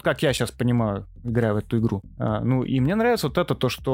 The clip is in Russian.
как я сейчас понимаю, играя в эту игру. А, ну, и мне нравится вот это то,